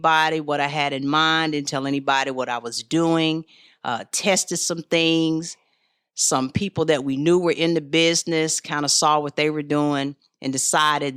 anybody what I had in mind, didn't tell anybody what I was doing, uh, tested some things. Some people that we knew were in the business kind of saw what they were doing and decided